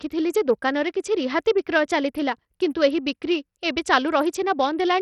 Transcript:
ଦେଖିଥିଲି ଯେ ଦୋକାନରେ କିଛି ରିହାତି ବିକ୍ରୟ ଚାଲିଥିଲା। କିନ୍ତୁ ଏହି ବିକ୍ରି ଏବେ ଚାଲୁ ରହିଛି, ନା ବନ୍ଦ ହେଲାଣି,